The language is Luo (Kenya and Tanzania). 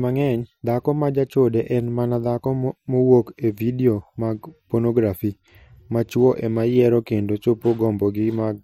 mang'eny, dhako ma jachode en mana dhako mowuok e vidio mag ponografi, ma chwo ema yiero kendo chopo gombogi mag